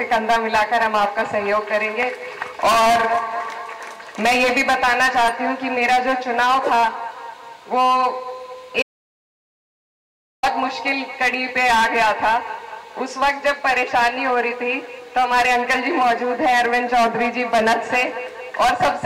से कंधा मिलाकर हम आपका सहयोग करेंगे और मैं ये भी बताना चाहती हूँ कि मेरा जो चुनाव था वो बहुत मुश्किल कड़ी पे आ गया था उस वक्त जब परेशानी हो रही थी तो हमारे अंकल जी मौजूद हैं अरविंद चौधरी जी बनत से और सबसे